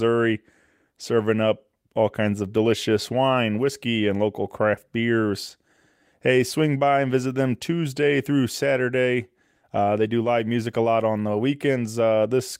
Missouri, serving up all kinds of delicious wine, whiskey, and local craft beers. Hey, swing by and visit them Tuesday through Saturday. Uh, they do live music a lot on the weekends. Uh, this